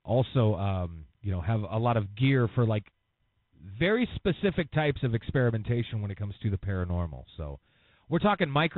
also um, you know have a lot of gear for like very specific types of experimentation when it comes to the paranormal. So we're talking